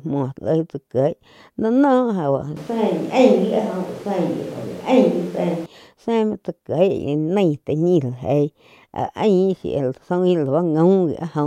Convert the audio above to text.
muo laig tsá kieg láh no jo sein íh ain gi áh óh sein shiu óh ji ain gi sein se muo tsá kieg íh naih tá ñih lá jei íh ain shiu soin ji la bá jaum áh